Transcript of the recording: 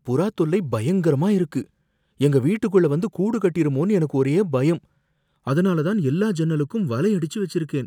புறா தொல்லை பயங்கரமா இருக்கு! எங்க வீட்டுக்குள்ள வந்து கூடு கட்டிருமோன்னு எனக்கு ஒரே பயம், அதுனால தான் எல்லா ஜன்னலுக்கும் வலை அடிச்சு வச்சிருக்கேன்.